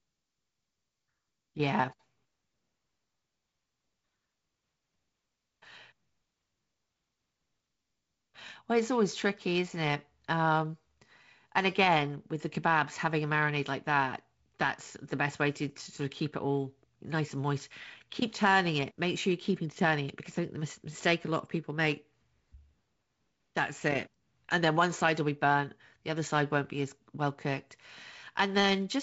Yeah, Well, it's always tricky, isn't it? Um, and again, with the kebabs, having a marinade like that, that's the best way to, to sort of keep it all nice and moist. Keep turning it. Make sure you're keeping turning it because I think the mis mistake a lot of people make, that's it. And then one side will be burnt, the other side won't be as well cooked. And then just